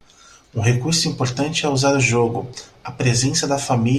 Um recurso importante é usar o jogo, a presença da família